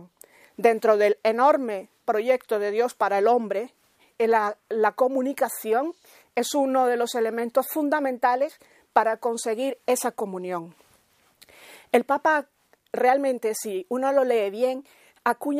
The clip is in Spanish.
Dentro del enorme proyecto de Dios para el hombre, la, comunicación es uno de los elementos fundamentales para conseguir esa comunión. El Papa realmente, si uno lo lee bien, acuña